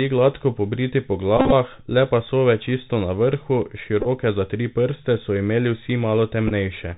gladko pobriti po glavah, le pasove čisto na vrhu, široke za tri prste, so imeli vsi malo temnejše.